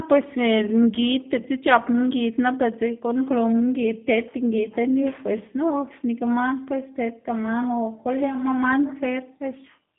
pues ngid diꞌtse c̲h̲apma ngid nap diꞌtse guꞌnnkluwma ngid tedtá ngid lën yu pues no nike man pues tedta man o koliaꞌma man fuer pues